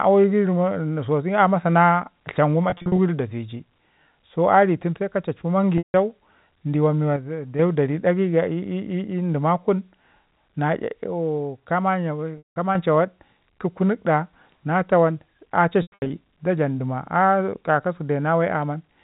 awayu nin a masa na tla rugəri. Sa ari tun se ka cacpi mangitau ndiwa wanda deu da ri ɗagai "ii ii ii" dəma kun na kaman chawad kə kunak da na tawan a cacpayi da dlam dəma a ka kasəku de na wa aman